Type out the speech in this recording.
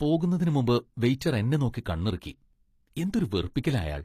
പോകുന്നതിനുമുമ്പ് വെയിറ്റർ എന്നെ നോക്കി കണ്ണിറുക്കി. എന്തൊരു വെറുപ്പിക്കലാ അയാൾ .